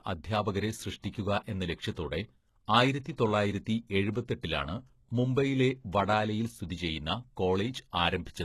അധ്യാപകരെ സൃഷ്ടിക്കുക എന്ന ലക്ഷ്യത്തോടെ ആയിരത്തി തൊള്ളായിരത്തി എഴുപത്തെട്ടിലാണ്‌ മുംബൈയിലെ വഡാലയിൽ സ്ഥിതി ചെയ്യുന്ന കോളേജ് ആരംഭിച്ചത്.